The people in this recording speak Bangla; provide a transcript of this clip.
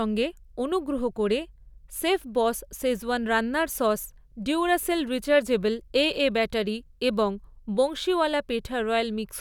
সঙ্গে, অনুগ্রহ করে শেফবস শেজওয়ান রান্নার sauce, Duracell rechargeable AA battery এবং বংশীওয়ালা পেঠা রয়্যাল মিক্সও